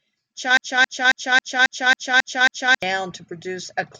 China down to produce a